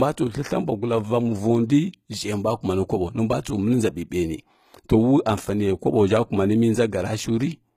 tsu thəi thə bwagula vandui shəmbua kumani kobo nimbua tsu məli nʒa bibaini to ulamsaniye kobo ʒhə kumani menʒa gəna shire